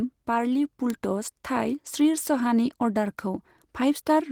पारलि फुलट'स थाइ स्रिरचहानि अर्डारखौ फाइभ स्टार